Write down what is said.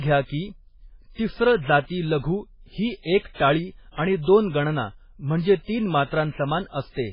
घ्या की, तिस्र जाती लघु ही एक टाळी आणि दोन गणना म्हणजे तीन मात्रांसमान असते.